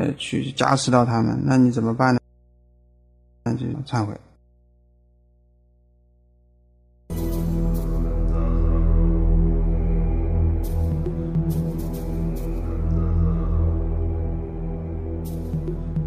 去加持到他们，那你怎么办呢？但紧忏悔。